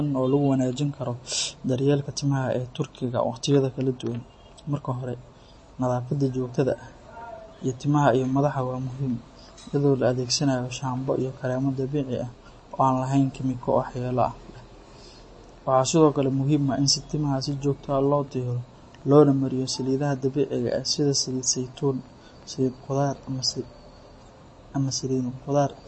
oo lagu wanaajin karo daryeelka timaha ee turkiga wakhtiyada kala duwan. Marka hore, nadaafadda joogtada ah ee timaha iyo madaxa waa muhiim, iyadoo la adeegsanayo shaambo iyo kareemo dabiici ah oo aan lahayn kiimiko waxyeello leh. Waxaa sidoo kale muhiim ah in timaha si joogto ah loo diro loona mariyo saliidaha dabiiciga ah sida saliid saytuun, saliid qudaar, ama saliid khudaar,